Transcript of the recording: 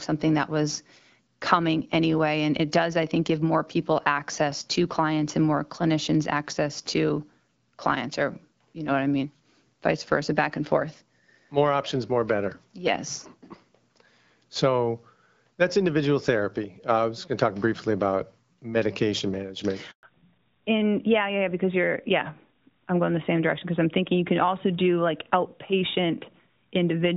something that was coming anyway. And it does, I think, give more people access to clients and more clinicians access to clients or you know what I mean? Vice versa, back and forth. More options, more better. Yes. So that's individual therapy. Uh, I was going to talk briefly about medication management. In yeah, yeah, yeah, because you're yeah, I'm going the same direction because I'm thinking you can also do like outpatient individual.